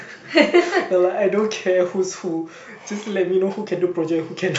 you are like I don't care who's who just let me know who can do project who can